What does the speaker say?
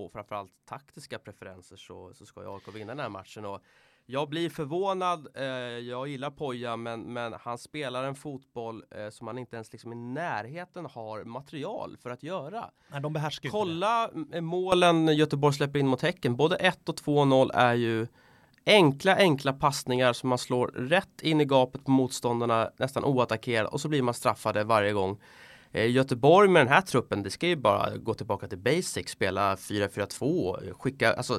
och framförallt taktiska preferenser så, så ska ju AIK vinna den här matchen. Och jag blir förvånad, eh, jag gillar Poja men, men han spelar en fotboll som han inte ens liksom i närheten har material för att göra. Nej, de behärskar Kolla målen Göteborg släpper in mot Häcken, både 1 och 2-0 är ju enkla, enkla passningar som man slår rätt in i gapet på motståndarna nästan oattackerad och så blir man straffade varje gång. Eh, Göteborg med den här truppen, det ska ju bara gå tillbaka till basic, spela 4-4-2, skicka, alltså